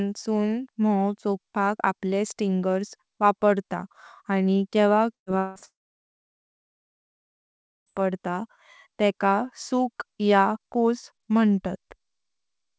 फुलांसून म्हव चोखपाक आपले स्टिंगर्स वापरतात आणि केवा केवा वापरतात तेका सुख या कुस मंतात।